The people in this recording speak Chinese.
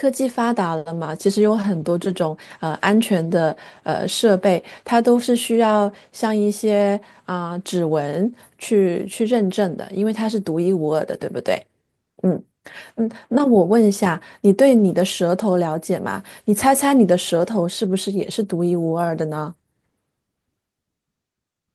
技发达了嘛？其实有很多这种呃安全的呃设备，它都是需要像一些啊、指纹去去认证的，因为它是独一无二的，对不对？嗯嗯，那我问一下，你对你的舌头了解吗？你猜猜你的舌头是不是也是独一无二的呢？